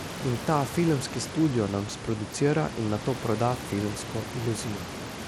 In ta filmski studio nam sproducira in nato proda filmsko iluzijo.